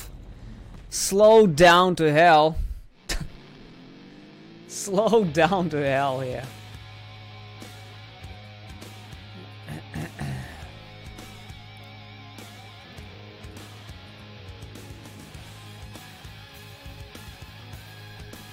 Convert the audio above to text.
Slow down to hell. Slow down to hell here.